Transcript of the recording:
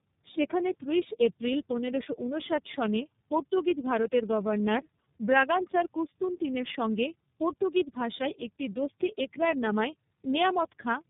সেখানে ত্রিশ এপ্রিল পনেরোশো ঊনষাট সনে পর্তুগিজ ভারতের গভর্নর ব্রাগান্সার কুস্তুন্তীনের সঙ্গে পর্তুগিজ ভাষায় একটি দোস্তী একরারনামায় নেয়ামত খাঁ